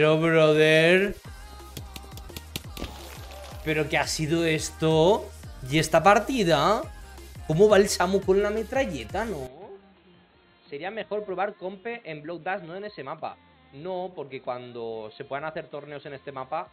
Pero, brother. ¿Pero qué ha sido esto? ¿Y esta partida? ¿Cómo va el Samu con la metralleta, no? Sería mejor probar Compe en Block Dash, no en ese mapa. No, porque cuando se puedan hacer torneos en este mapa,